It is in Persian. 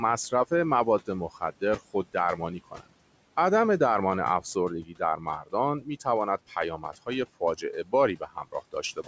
مصرف مواد مخدر خود درمانی کنند. عدم درمان افسردگی در مردان می تواند پیامدهای فاجعه باری به همراه داشته باشد